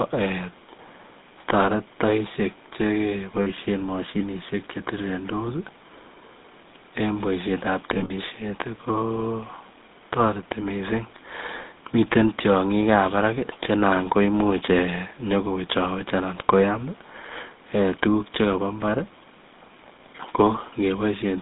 taretaisheek che ke boisiet mashinisheek che tirirendos ii eng bosiet ab temisiet ii ko taretii missing mitten tiangiik ab Barak che imuch kowechaweech anan koyam eeh tuguuk chekabo mbaar ko ngebaisheen